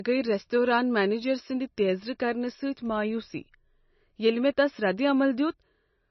گٔیہ restaurant manager سٕنٛد تیزر کرنہٕ سۭتۍ مایوسی ییٚلہ مےٚ تس ردعمل دیت۔